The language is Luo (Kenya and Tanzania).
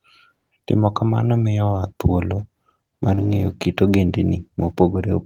Timo kamano miyowa thuolo mar ng'eyo kit ogendini mopogore